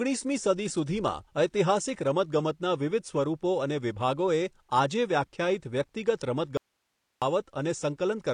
ઓગણીસમી સદી સુધીમાં, ઐતિહાસિક રમતગમતના વિવિધ સ્વરૂપો અને વિભાગોએ આજે વ્યાખ્યાયિત વ્યક્તિગત રમતગમતમાં તફાવત અને સંકલન